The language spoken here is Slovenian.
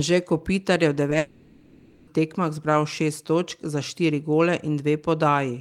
Anže Kopitar je v devetih tekmah zbral šest točk za štiri gole in dve podaji.